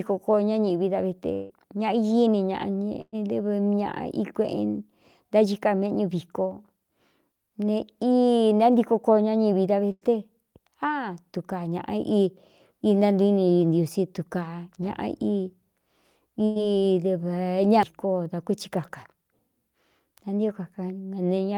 ntíko koo ñá ñiꞌvi da vete ñaꞌa iñíni ñaꞌ ñēꞌe dɨv ñaꞌa í kueꞌen ntácika méꞌñu viko ne í ntántíko koo ñá ñvi da vete á tukaa ñāꞌa í intántu i ni intiosí tukāa ñaꞌa í idɨvē ña koo da kuéti kaka da ntio kakaa nee ña